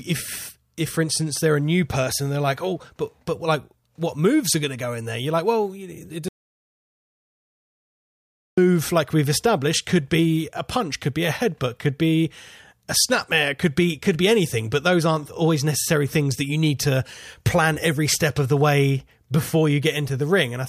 if if for instance they're a new person, they're like, oh, but but like what moves are going to go in there. You're like, well, it doesn't move, like we've established, could be a punch, could be a headbutt, could be a snapmare, could be could be anything. But those aren't always necessary things that you need to plan every step of the way before you get into the ring. And I